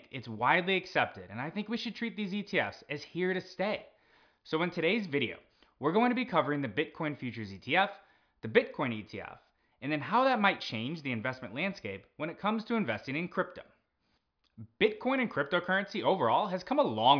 it's widely accepted, and I think we should treat these ETFs as here to stay. So in today's video, we're going to be covering the Bitcoin futures ETF, the Bitcoin ETF, and then how that might change the investment landscape when it comes to investing in crypto. Bitcoin and cryptocurrency overall has come a long